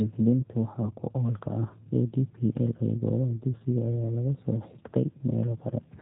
Hirgelinta wax ku oolka ah ee DPL ee goobaha dugsiga ayaa laga soo xigtay meelo kale.